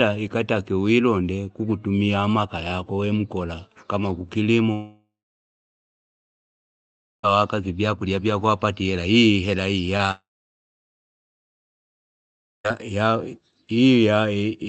ikatakiwa ilonde kukutumia amaka ayako wemukala kama ngikilimo wakazya vyakula vyako iyela hii ya- ya yako